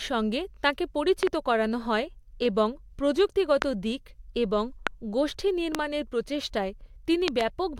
সঙ্গে তাঁকে পরিচিত করানো হয় এবং প্রযুক্তিগত দিক এবং গোষ্ঠীনির্মাণের প্রচেষ্টায় তিনি ব্যাপকভাবে